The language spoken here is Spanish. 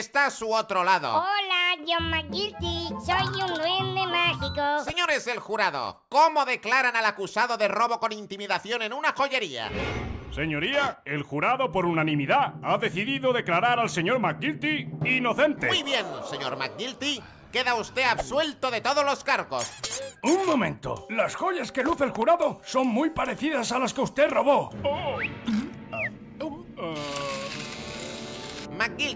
Está a su otro lado. Hola, John McGuilty! Soy un duende Señores del jurado, ¿cómo declaran al acusado de robo con intimidación en una joyería? Señoría, el jurado por unanimidad ha decidido declarar al señor McGilty inocente. Muy bien, señor McGilty. Queda usted absuelto de todos los cargos. Un momento. Las joyas que luce el jurado son muy parecidas a las que usted robó.